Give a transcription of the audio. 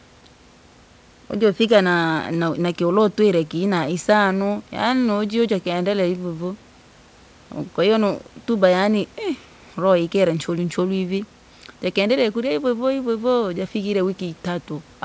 yajofika na- nakiwulo watwire kinaisanu, yaani nojiyo jakendelea hivohivo, kwahiyo no- tuba yaani roho ikila ncholwincholwi vii, jakendelea kurya hivohivo hivohivo, jafikire wiki itatu,